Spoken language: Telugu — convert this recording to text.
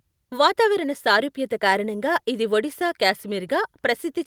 వాతావరణ సారూప్యత కారణంగా ఇది ఒడిశా కాశ్మీర్గా ప్రసిద్ధి